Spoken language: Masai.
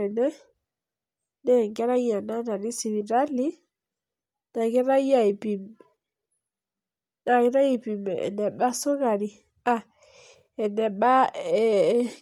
tene naa, enkerai ena natii sipitali, nagirae aipim nagirae aipim eneba esukari ah eneba eh